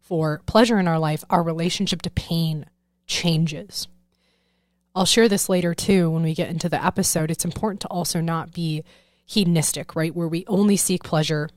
for pleasure in our life, our relationship to pain changes. I'll share this later too when we get into the episode. It's important to also not be hedonistic, right? Where we only seek pleasure